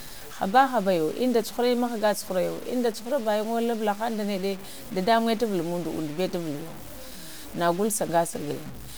habahayo inda cuhura mghga cuhuroyo inda cuhara bayŋwo lubula haŋ da neɗa dadamuŋye tuval umundo undo bawo ta vulowo na golo sogasa ghulaəe